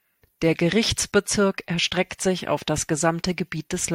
Der Gerichtsbezirk erstreckt sich auf das gesamte Gebiet des